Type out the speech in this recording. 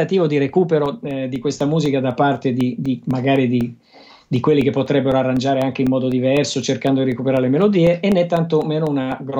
tentativo di recupero eh, di questa musica da parte di, di magari di, di quelli che potrebbero arrangiare anche in modo diverso, cercando di recuperare le melodie, e né tantomeno una